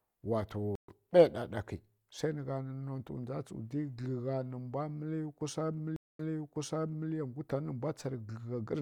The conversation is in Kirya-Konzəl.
wato ɓai ɗaɗaki sai nǝ gha nǝ nontǝ ndwi nǝ ghǝnja tsu di gǝglgha kusan miliyon gwutani nǝ mbwa